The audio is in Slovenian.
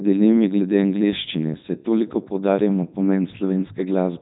dilemi glede angleščine, saj toliko poudarjamo pomen slovenske glasbe.